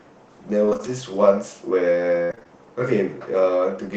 there was this once where okay uh to